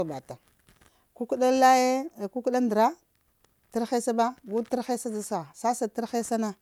tobbatan kuka laya kukada ndara tar hessa ba gu tar hessa da sukuha sasa tar hessana